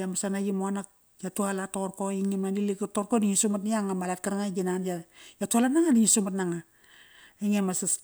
masana yi monak, ya tualat toqorko Yi ngiam nani ligar toqorko di ngi sumat na yanga ma lat karknga i gi nan ya, ya tualat nanga di ngi sumat nanga. Ainge ama saski.